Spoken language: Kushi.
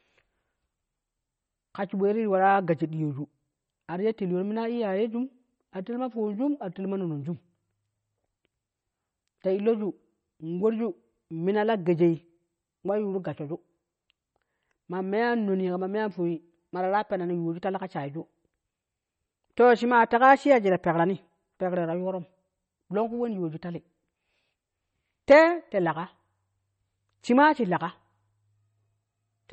ka shebo ye la wara gasho diyoju ati ya telyo ti mina iyayenju a ti tel ma fowungu a ti tel ma nonoju ta iloju in warju mina la gejee wa yuru gashoju ma me an nono kama me an fowe ma ma ta wa penei yuwoju tale kan shaiju. To shima teka sa shii ta pekrane, pekro ta yaroo lanku yuwoju tale tei te lega, shii ma shii lega to